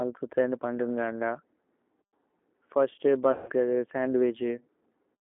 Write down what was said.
മല്ഥുഥു ഏന്ന പന്ദ്രുന്ദന്ദ first burger sandwich.